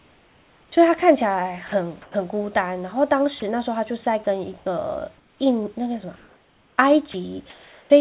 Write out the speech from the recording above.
就他看起来很很孤单。然后当时那时候他就是在跟一个印那个什么埃及非